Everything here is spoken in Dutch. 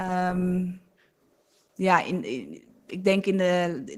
ehm, ja in, ik denk in de,